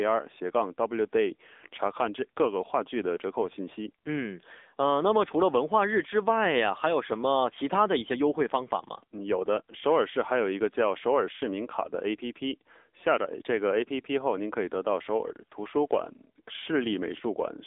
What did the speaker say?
r 斜杠 wday 查看这各个话剧的折扣信息。嗯呃，那么除了文化日之外呀，还有什么其他的一些优惠方法吗？有的，首尔市还有一个叫首尔市民卡的 A P P。下载这个 APP 后，您可以得到首尔图书馆、市立美术馆、